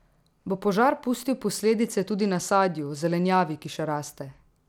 Bo požar pustil posledice tudi na sadju, zelenjavi, ki še raste?